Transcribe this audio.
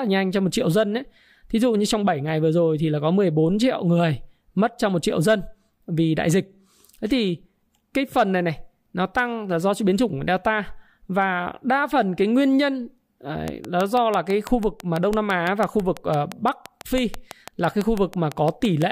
nhanh cho một triệu dân đấy. Thí dụ như trong 7 ngày vừa rồi thì là có 14 triệu người mất trong một triệu dân vì đại dịch. Thế thì cái phần này này nó tăng là do biến chủng Delta và đa phần cái nguyên nhân Đấy, đó do là cái khu vực mà Đông Nam Á và khu vực uh, Bắc Phi là cái khu vực mà có tỷ